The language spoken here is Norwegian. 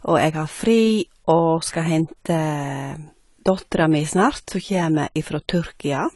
Og jeg har fri og skal hente dattera mi snart, som kjeme ifra Tyrkia.